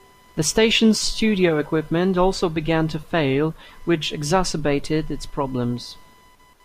The station's studio equipment also began to fail, which exacerbated its problems.